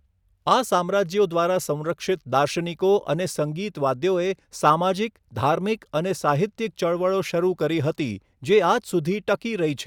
આ સામ્રાજ્યો દ્વારા સંરક્ષિત દાર્શનિકો અને સંગીતવાદ્યોએ સામાજિક ધાર્મિક અને સાહિત્યિક ચળવળો શરૂ કરી હતી જે આજ સુધી ટકી રહી